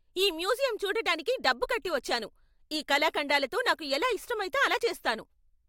ఈ మ్యూజియం చూడటానికి డబ్బు కట్టి వచ్చాను, ఈ కళాఖండాలతో నాకు ఎలా ఇష్టమైతే అలా చేస్తాను!